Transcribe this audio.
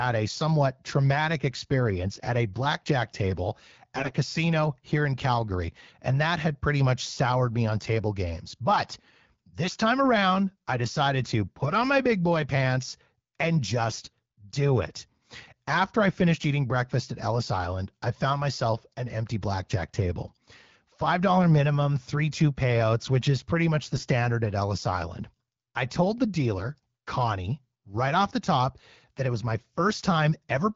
had a somewhat traumatic experience at a blackjack table at a casino here in Calgary, and that had pretty much soured me on table games. But this time around, I decided to put on my big boy pants and just do it. After I finished eating breakfast at Ellis Island, I found myself an empty blackjack table. $5 minimum, 3 2 payouts, which is pretty much the standard at Ellis Island. I told the dealer, Connie, right off the top that it was my first time ever